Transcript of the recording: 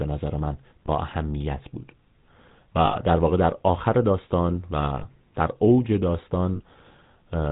نظر من با اهمیت بود. و در واقع در آخر داستان و در اوج داستان